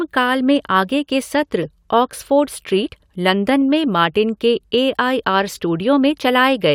ग्रीष्मकाल में आगे के सत्र ऑक्सफ़ोर्ड स्ट्रीट, लंदन में मार्टिन के ए आई आर स्टूडियो में चलाए